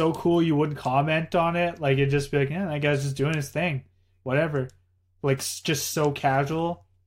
cool you wouldn't comment on it? Like, it'd just be like, yeah, that guy's just doing his thing. Whatever. Like, just so casual.